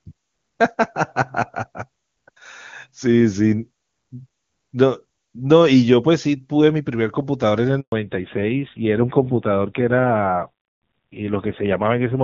Sí, sí. No, no, y yo pues sí pude mi primer computador en el 96 y seis y era un computador que era eh, lo que se llamaba en ese